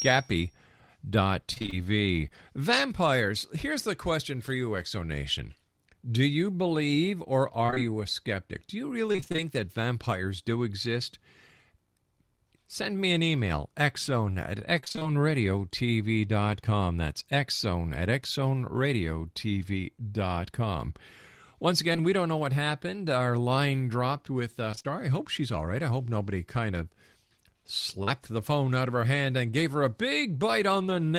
TV. Vampires. Here's the question for you, X Zone Nation. Do you believe or are you a skeptic? Do you really think that vampires do exist? Send me an email, xzone at xzoneradiotv.com. That's xzone at xzoneradiotv.com. Once again, we don't know what happened. Our line dropped with uh, Star. I hope she's all right. I hope nobody kind of slapped the phone out of her hand and gave her a big bite on the